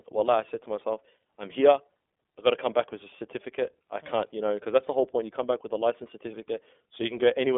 wallah, I said to myself, I'm here. I got to come back with a certificate. I mm. can't, you know, because that's the whole point. You come back with a license certificate so you can go anywhere